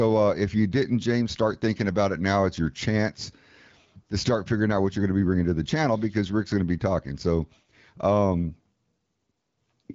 So uh, if you didn't, James, start thinking about it now. It's your chance to start figuring out what you're going to be bringing to the channel because Rick's going to be talking. So um,